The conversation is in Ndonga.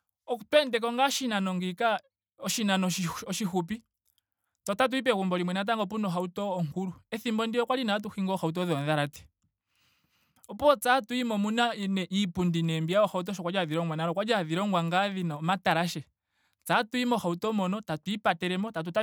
Otwa ende ngaa oshinano ngiika oshinano oshifupi. tse otatuyi pegumbo limwe natango pena ohauto onkulu. Ethimbo ndiya okwali nee hatu hingi oohauto dhoodhalate. Opuwo tse otatuyi mo. Omuna nee iipundi mbiya yoohauto ngeya sho kwali hadhi longwa nale. Okwali nee hadhi longwa ngaa dhina omatalashe. Tse otatuyi mohauto moka. tatu ipatalemo. tatu